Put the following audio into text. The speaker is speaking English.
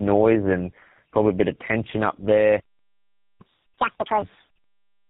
noise and probably a bit of tension up there just because